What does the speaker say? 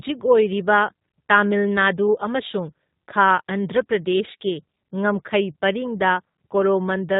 ꯍꯧꯖꯤꯛ ꯑꯣꯏꯔꯤꯕ ꯇꯥꯃꯤꯜ ꯅꯥꯗꯨ ꯑꯃꯁꯨꯡ ꯈꯥ ꯑꯟꯙ꯭ꯔ ꯄ꯭ꯔꯗꯦꯁꯀꯤ ꯉꯝꯈꯩ ꯄꯔꯤꯡꯗ ꯀꯣꯔꯣꯃꯟꯗꯜ